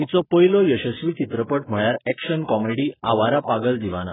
तिचो पयलो यशस्वी चित्रपट म्हळ्यार एक्शन कॉमेडी आवारा पागल दीवाना.